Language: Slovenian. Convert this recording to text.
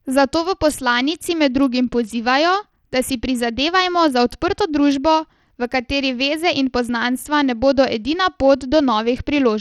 Zato v poslanici med drugim pozivajo, da si prizadevajmo za odprto družbo, v kateri veze in poznanstva ne bodo edina pot do novih